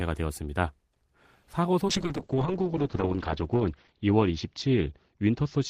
되었습니다. 사고 소식을 듣고 한국으로 들어온 가족은 2월 27일 윈터소